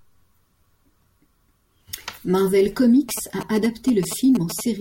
Marvel Comics a adapté le film en série